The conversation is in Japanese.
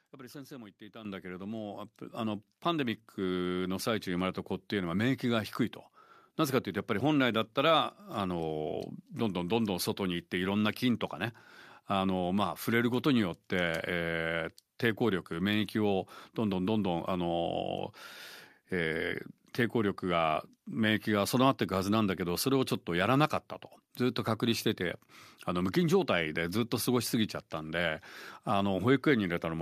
やっぱり先生も言っていたんだけれどもあのパンデミックの最中に生まれた子っていうのは免疫が低いと。なぜかというとやっぱり本来だったらあのどんどんどんどん外に行っていろんな菌とかねあの、まあ、触れることによって、えー、抵抗力免疫をどんどんどんどんあの、えー、抵抗力が免疫が備わっていくはずなんだけどそれをちょっとやらなかったとずっと隔離しててあの無菌状態でずっと過ごしすぎちゃったんであの保育園に入れたのも